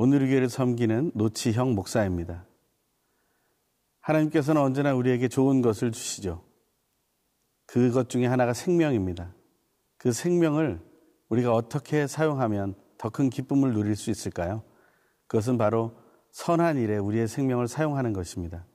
온누리교회를 섬기는 노치형 목사입니다. 하나님께서는 언제나 우리에게 좋은 것을 주시죠. 그것 중에 하나가 생명입니다. 그 생명을 우리가 어떻게 사용하면 더 큰 기쁨을 누릴 수 있을까요? 그것은 바로 선한 일에 우리의 생명을 사용하는 것입니다.